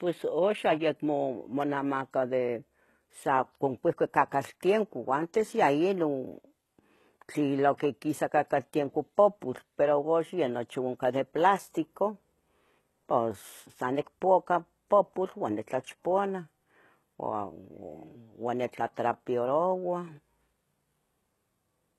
pues uxa yacmo monamaca de sa itconcuihcui cacaltienco, antes ya ino tlen lo quisa cacaltenco pupotl, pero uxa nochi ya oncan de plástico, pos san nic pouca popotl ua nitlachipuana, ua ua, nitlatrapearoua,